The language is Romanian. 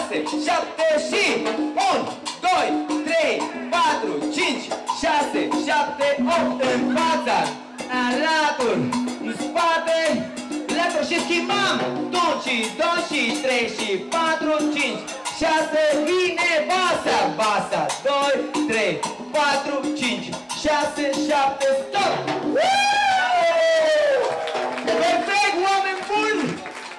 6, 7 și 1, 2, 3, 4, 5, 6, 7, 8 în fața, alaturi, în spate, latul și schimbăm 2 și 2 și 3 și 4, 5, 6, vine basa, basa, 2, 3, 4, 5, Chase, chase, stop. Woo! woman full.